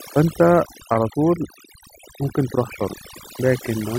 فانت على طول ممكن تروح شرم لكن لو